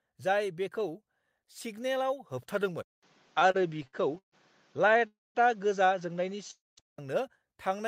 जाय बेखौ सिगनालाव होबथादोंमोन आरो बिखौ लाइटआ गोजा जोंनायनि सिगांनो थांनायखौ